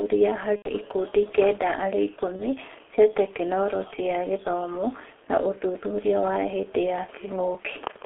harĩ ikundi kenda harĩ ikũmi cia Tekinoronjĩ ya Gĩthomo na ũthuthuria wa hĩndĩ ya kĩngũki.